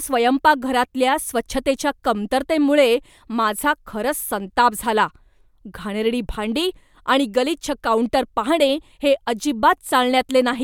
स्वयंपाकघरातल्या स्वच्छतेच्या कमतरतेमुळे माझा खरंच संताप झाला. घाणेरडी भांडी आणि गलिच्छ काउंटर पाहणे हे अजिबात चालण्यातले नाही.